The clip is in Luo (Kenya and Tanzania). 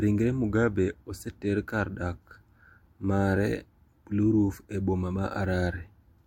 Ringre Mugabe oseter kar dak mare "Blue Roof" e boma ma Harare.